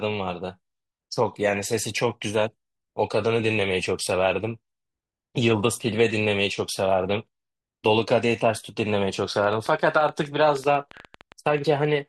kadın vardı. Çok yani sesi çok güzel. O kadını dinlemeyi çok severdim. Yıldız Tilbe dinlemeyi çok severdim. Dolu Kadehi Ters Tut dinlemeyi çok severdim. Fakat artık biraz da sanki hani